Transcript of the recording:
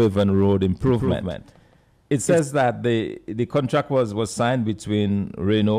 Waven Road improvement. It says that the, the contract was, was signed between Reno